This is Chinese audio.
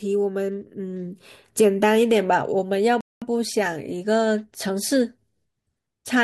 题，我们嗯简单一点吧，我们要不想一个城市，猜